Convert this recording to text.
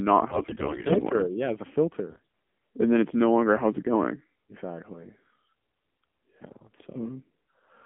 not how's it going filter, anymore. Yeah, as a filter, and then it's no longer how's it going. Exactly. Yeah. So.